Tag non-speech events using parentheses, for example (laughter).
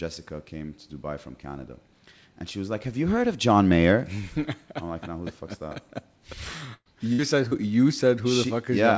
Jessica came to Dubai from Canada, and she was like, "Have you heard of John Mayer?" (laughs) I'm like, "No, who the fuck's that?" (laughs) You said who? You said who the she, fuck is yeah, John